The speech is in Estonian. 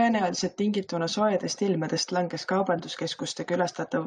Tõenäoliselt tingituna soojadest ilmadest langes kaubanduskeskuste külastatavus